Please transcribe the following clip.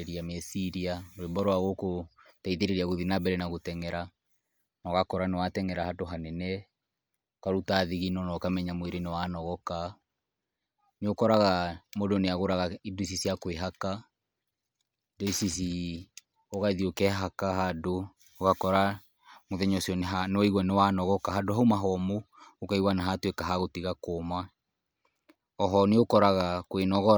meciria, rũimbo rwa gũgũteithĩrĩria gũthiĩ na mbere na gũteng’era nogakora nĩwatengra handũ hanene ũkaruta thigino nokamenya mũĩrĩ nĩwanogoka. Nĩũkoraga mũndũ nĩagũraga indo ici cia kũĩhaka ũgathiĩ ũkehaka handũ ũgakora mũthenya ũcio nĩwaigua nĩwanogoka, handũ hauma homũ ũkaigua nĩhatuĩka ha gũtiga kũma, oho nĩũkoraga kũĩnogora